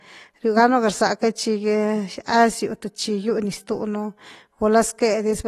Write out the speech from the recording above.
riu ganu garza cachigi a siuth bchi giu ni gidunugula zque diz